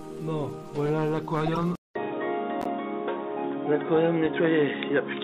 Bon, voilà l'aquarium. L'aquarium nettoyé, il n'y a plus